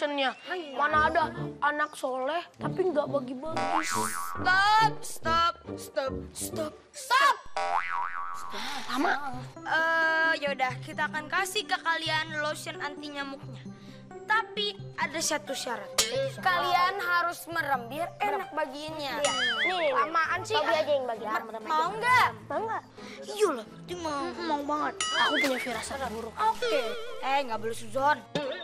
lotionnya. Iya. Mana ada anak soleh tapi nggak bagi-bagi. Stop, stop, stop, stop, stop. Lama. Eh uh, yaudah kita akan kasih ke kalian lotion anti nyamuknya. Tapi ada satu syarat. Kalian harus merem biar enak bagiinnya. Iya. Nih, lamaan sih. tapi aja yang bagi. Mau nggak? Mau nggak? Iya lah, berarti mau. Mau banget. Aku punya firasat buruk. Oke. Eh, nggak boleh suzon.